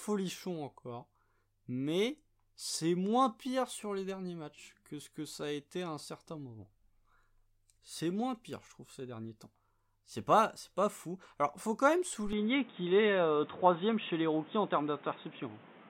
folichon encore, mais c'est moins pire sur les derniers matchs que ce que ça a été à un certain moment. C'est moins pire, je trouve, ces derniers temps. C'est pas, fou. Alors, faut quand même souligner qu'il est euh, troisième chez les rookies en termes d'interception.